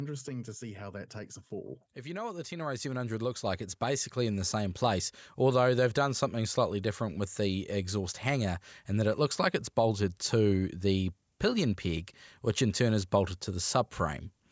interesting to see how that takes a fall. If you know what the Tenere 700 looks like, it's basically in the same place, although they've done something slightly different with the exhaust hanger and that it looks like it's bolted to the pillion peg, which in turn is bolted to the subframe.